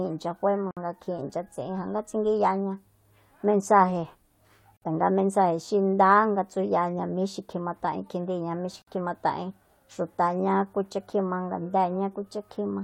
inchya fae jmanga kjin inchya tsi'in ja nga tsinguyaña mensaje tanga mensaje xi nda nga tsuyaña mí xi kjimata'en kjindiña mí xi kjimata'en xutaña kucha kjima ngandeña kucha kjima